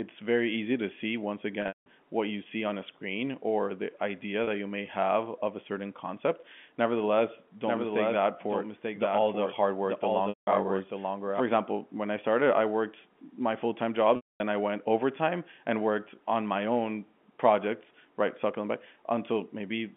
it's very easy to see once again what you see on a screen or the idea that you may have of a certain concept. Nevertheless, don't mistake that for the all the hard work, the longer hours. For example, when I started, I worked my full time jobs then I went overtime and worked on my own projects, right, Succulent Bite until maybe